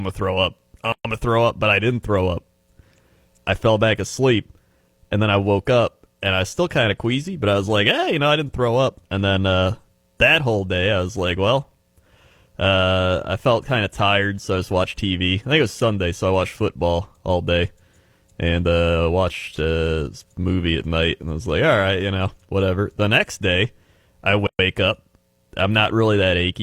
gonna throw up. I'm gonna throw up, but I didn't throw up. I fell back asleep and then I woke up and I was still kind of queasy, but I was like, hey, you know, I didn't throw up. And then uh, that whole day, I was like, well, uh, I felt kind of tired, so I just watched TV. I think it was Sunday, so I watched football all day and uh, watched a uh, movie at night. And I was like, all right, you know, whatever. The next day, I wake up I'm not really that achy